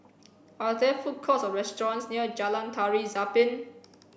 are there food courts or restaurants near Jalan Tari Zapin